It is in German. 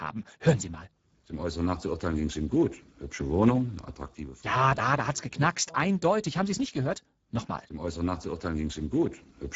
haben. Hören Sie mal. Dem äußeren Nachzuurteilen ging es ihm gut. Hübsche Wohnung, attraktive Frau. Ja, da, da hat's geknackst. Eindeutig. Haben Sie es nicht gehört? Nochmal. Dem Äußeren nachzuurteilen ging es ihm gut. Hübsche